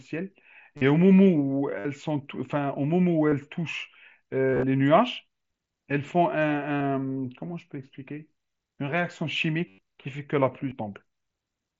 ciel. Et au moment où elles sont, tou- enfin, au moment où elles touchent euh, les nuages, elles font un, un- comment je peux expliquer? Une réaction chimique qui fait que la pluie tombe.